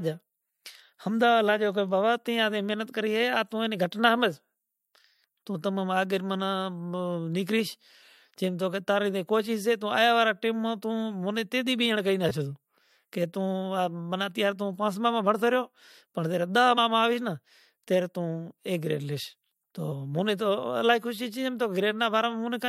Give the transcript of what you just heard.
لاگیا۔ ھمجھاوا لاگیوں جے بابا تی آٹلے محنت کریئے آ تو اینی گھٹنا ھمج۔ توں تم مارے گرمی نا نگلیش۔ چیم تو تاری کوشش سہ تو آیا ور ٹئم ما توں موں نے تینتی با ار گئی تھاشوں کہ توں آ منا اتیار توں پاس ما بھنڑتو رہئیو پر تیرا دھ ما آوین تیراتوں اے گریڈ لیش۔ موں نے تو اعلیٰ خوشی چھے ایم تو گریڈ نا باراں موں نے